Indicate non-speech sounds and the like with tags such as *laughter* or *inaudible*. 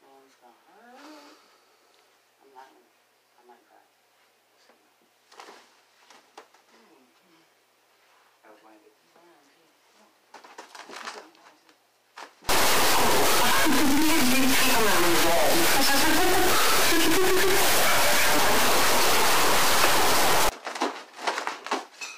going to hurt. I'm not going to, I might cry. I was minded. Oh, *laughs* he coming in bed. *laughs*